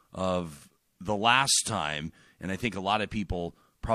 of the last time, and I think a lot of people,